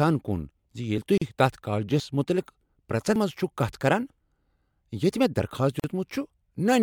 کن ز ییٚلہ تہۍ تتھ کالجس متعلق پرٛژن منز چھکھ کتھ کران ییٚتہ مےٚ درخواست دیُتمت چھُ۔ نٔنۍ